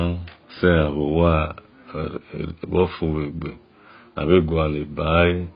zea bho waa abhe guale ba le